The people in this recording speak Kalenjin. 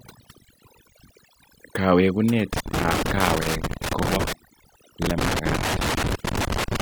Kawekunet ab kaweek koba lemagaat